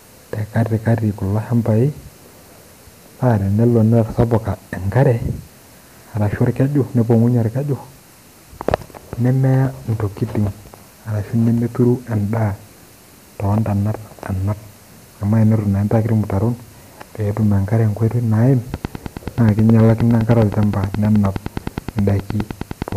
te katikati kulo shambai, pa tenelo netasapuka enkare, arashu orkeju nepong'unye orkeju, nemeya intokiting, arashu nemeturu endaa tontanat anap. Amu enelo naa daiki irmutaro, petum enkare enkoitoi naim, na kinyalakino enkare olchamba nenap idaiki